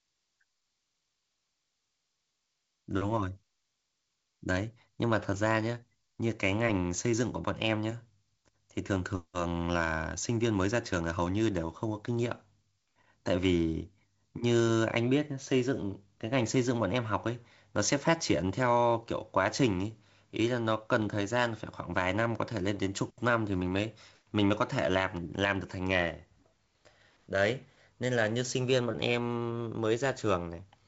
đúng rồi. Đấy, nhưng mà thật ra nhé, như cái ngành xây dựng của bọn em nhé, thì thường thường là sinh viên mới ra trường là hầu như đều không có kinh nghiệm. Tại vì như anh biết nhá, xây dựng, cái ngành xây dựng bọn em học ấy, nó sẽ phát triển theo kiểu quá trình ấy. Ý là nó cần thời gian phải khoảng vài năm, có thể lên đến chục năm thì mình mới mình mới có thể làm làm được thành nghề. Đấy, nên là như sinh viên bọn em mới ra trường này,